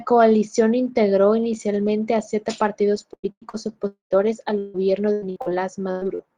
coalición integró inicialmente a siete partidos políticos opositores al Gobierno de Nicolás Maduro.